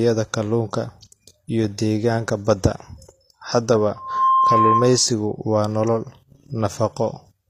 kalluunka iyo deegaanka badda. Haddaba, kalluumaysigu waa nolol, nafaqo,